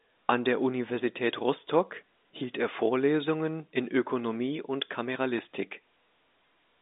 An der Universität Rostock hielt er Vorlesungen in Ökonomie und Kameralistik.